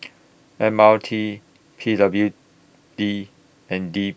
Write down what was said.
M R T P W D and D